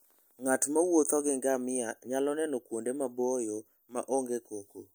Ng'at mowuotho gi ngamia nyalo neno kuonde maboyo ma onge koko.